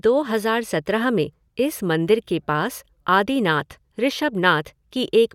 दो हज़ार सत्रह में इस मंदिर के पास आदिनाथ, ऋषभनाथ, के एक